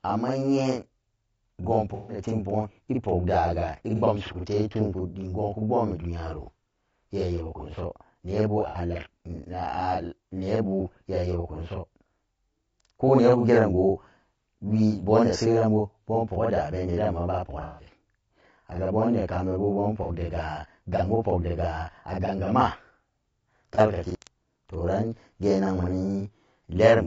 amma nye go'on tim poggom epogdaga i'pbomsite etunku dim go'onku pbommi duniyaro iya yawi kunso nebu iya yawinku nso nebu iya yawikunso koh neeku geran go'o wii bo'on neeseranbu bo'on pogga daben needenma baa pogganaben aga boni nekambebu bo'on pogde ga a' ganga maa talakate toran geen nagma'en lerumbu